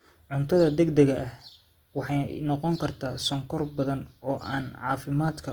Cuntada degdega ahi waxa ay noqon kartaa sonkor badan oo aan caafimaadka